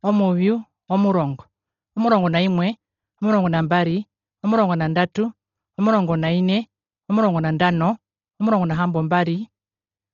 omuvyu, omurongo, omurongo na imwe, omurongo na mbari, omurongo na ndatu, omurongo na ine, omurongo na ndano, omurongo na hamboumwe,